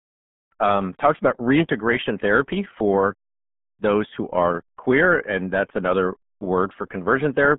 um, talks about reintegration therapy for those who are queer. And that's another word for conversion therapy.